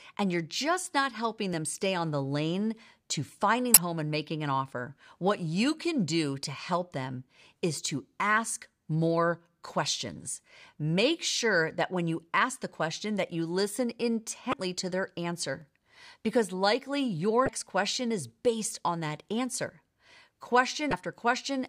and you're just not helping them stay on the lane to finding home and making an offer, what you can do to help them is to ask more questions. Make sure that when you ask the question that you listen intently to their answer because likely your next question is based on that answer. Question after question